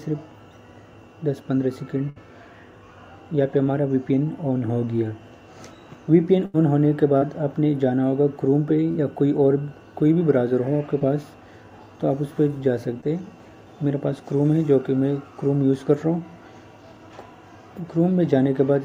सिर्फ दस पंद्रह सेकेंड यहाँ पे हमारा वी ऑन हो गया वी ऑन होने के बाद आपने जाना होगा क्रोम पे या कोई और कोई भी ब्राउज़र हो आपके पास तो आप उस पर जा सकते हैं मेरे पास क्रोम है जो कि मैं क्रोम यूज़ कर रहा हूँ क्रोम में जाने के बाद